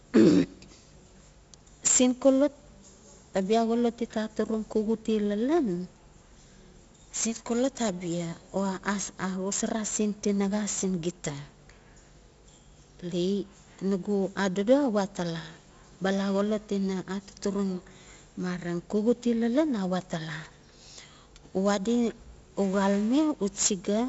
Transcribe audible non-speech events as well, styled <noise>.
<noise> sexolot o bia xolot di ta aturung xuxute lalan, sen xolot abia o a xosora sen tinaxa si gita, lei nugu adodo a we atala, ba xolot ina atuturung marang, xuxute lalan a we atala. U adi, o xalme u chiga